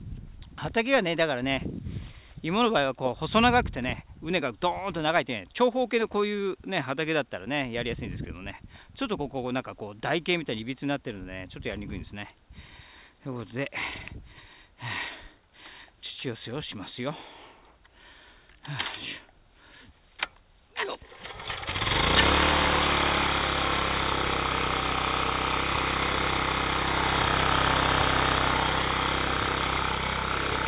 畑がねだからね芋の場合はこう細長くてね畝がドーンと長いって、ね、長方形のこういうね畑だったらねやりやすいんですけどもねちょっとここなんかこう台形みたいにいびつになってるので、ね、ちょっとやりにくいんですねということで、はあ、土寄せをしますよ。